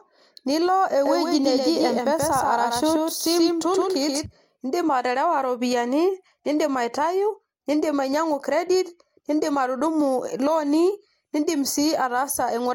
nilo ewueji neji mpesa arashu sim toolkit indim aterewa iropiyiani ,indim aitayu ,indim ainyangu credit ,indim atudumu ilooni ,nindim sii ataasa aingurai